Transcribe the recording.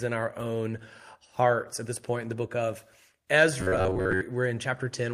in our own hearts at this point in the book of Ezra, we're we're in chapter 10,